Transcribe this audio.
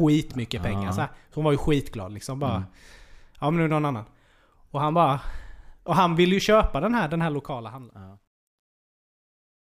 skitmycket pengar. Så, här. så hon var ju skitglad liksom. Bara, mm. Ja men nu är det någon annan. Och han bara... Och han ville ju köpa den här, den här lokala handlaren. Ja.